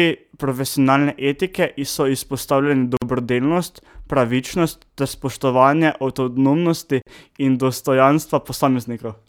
profesionalne etike so izpostavljeni dobrodelnost, pravičnost ter spoštovanje avtonomnosti in dostojanstva posameznikov.